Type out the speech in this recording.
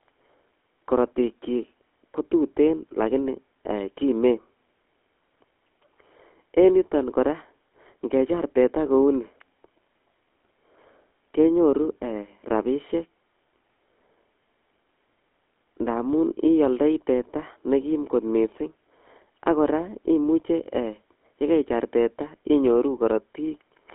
kotuten l lakini kimen, en yuton koraa ingechar teta kouni lenyoru rabishek ndamun ioldoi teta nekim kot missing' ak koraa imuche ee ibejar teta inyoru korotik